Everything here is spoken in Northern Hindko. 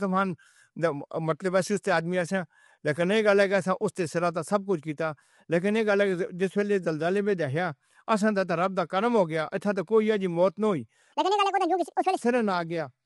لیکن اک الگ جیس پہلے دلدلے میں ڈھایا اسنندا کرم ہو گیا۔ اچھا تو کوئی موت نہیں ہوئی لیکن اک الگ